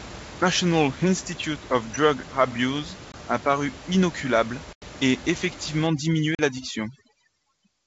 National Institute of Drug Abuse, a paru inoculable et effectivement diminuer l'addiction.